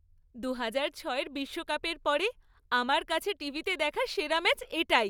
দু হাজার ছয়ের বিশ্বকাপের পরে আমার কাছে টিভিতে দেখা সেরা ম্যাচ এটাই।